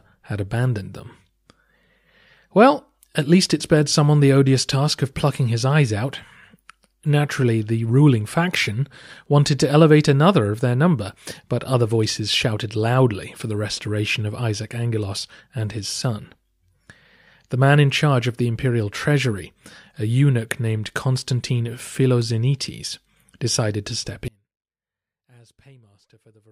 had abandoned them. Well, at least it spared someone the odious task of plucking his eyes out. Naturally, the ruling faction wanted to elevate another of their number, but other voices shouted loudly for the restoration of Isaac Angelos and his son. The man in charge of the imperial treasury a eunuch named Constantine Philoxenites decided to step